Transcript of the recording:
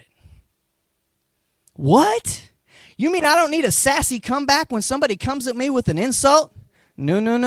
What? You mean I don't need a sassy comeback when somebody comes at me with an insult? No, no, no,